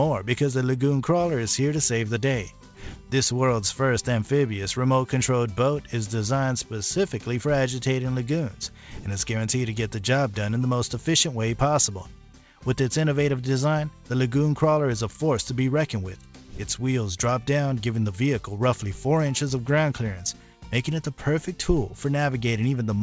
more because the Lagoon Crawler is here to save the day. This world's first amphibious remote controlled boat is designed specifically for agitating lagoons and is guaranteed to get the job done in the most efficient way possible. With its innovative design, the Lagoon Crawler is a force to be reckoned with. Its wheels drop down, giving the vehicle roughly 4 inches of ground clearance, making it the perfect tool for navigating even the